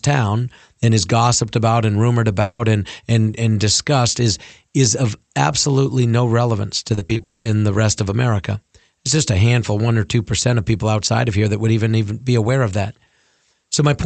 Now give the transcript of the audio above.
town and is gossiped about and rumored about and and and discussed is is of absolutely no relevance to the people in the rest of America. It's just a handful, one or two percent of people outside of here that would even even be aware of that. So, my